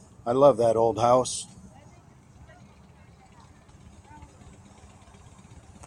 I love that old house.